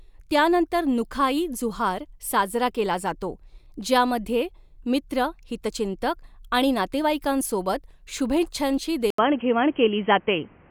त्यानंतर नुखाई जुहार साजरा केला जातो, ज्यामध्ये मित्र, हितचिंतक आणि नातेवाईकांसोबत शुभेच्छांची देवाणघेवाण केली जाते.